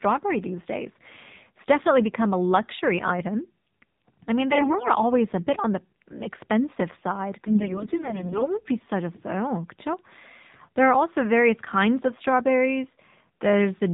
strawberry these days. It's definitely become a luxury item. I mean, they were always a bit on the expensive side. 근데 요즘에는 너무 비싸졌어요. 그렇죠? There are also various kinds of strawberries. There's the